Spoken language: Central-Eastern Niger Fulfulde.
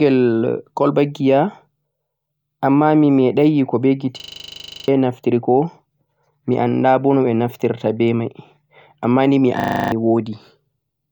gwalbar giya amma mi medai yiko be gite'am medai naftiriko mi anda boono o naftirta be mei amma ni mi andi ni woodi